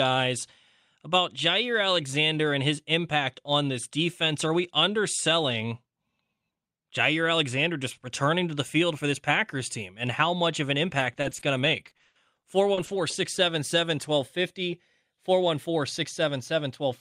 guys about Jaire Alexander and his impact on this defense. Are we underselling Jaire Alexander just returning to the field for this Packers team and how much of an impact that's going to make. 414 677 1250. 414 677 1250,